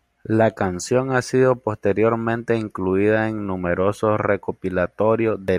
La canción ha sido posteriormente incluida en numerosos recopilatorios del